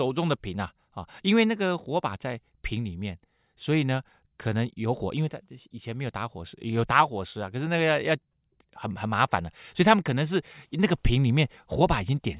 中的瓶啊，啊，因为那个火把在瓶里面，所以呢，可能有火，因为他以前没有打火石，有打火石啊，可是那个要很很麻烦的，所以他们可能是那个瓶里面火把已经点